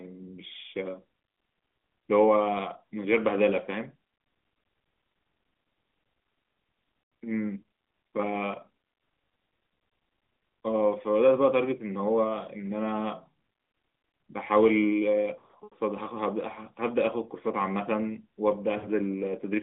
مش اللي هو من غير بهدله فاهم امم اه فبدأت بقى تارجت ان هو ان انا بحاول آه، اخد كورسات هاخد هبدأ هبدأ اخد كورسات عامة وابدأ انزل آه، تدريب